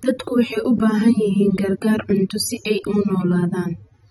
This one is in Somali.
Dadku waxay u baahan yihiin gargaar cunto si ay u noolaadaan.